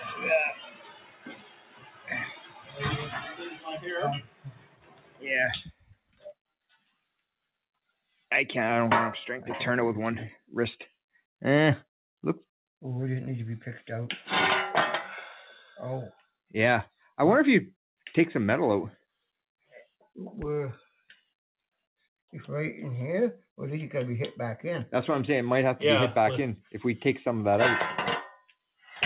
can't. I don't have strength to turn it with one wrist. Eh, looks. Oh, it didn't need to be picked out. Oh. Yeah. I wonder if you take some metal out. Well, it's right in here, or is it going to be hit back in? That's what I'm saying. It might have to yeah, be hit back in if we take some of that out.